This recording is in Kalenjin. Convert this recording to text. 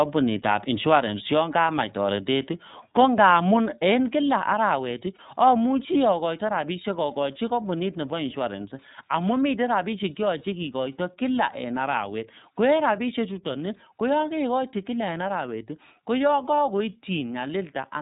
kompunitab insurance yon kamach toretet tii ko ngamun en kila arawet tii omuche ikoito rabishek okochi kompunit nebo insurance sii amun miten rabishek cheyoche kikoito Kila en arawet ko en rabishek chuton nii koyon kerikoiten kila en arawet tii koyon kokoityin nyalilda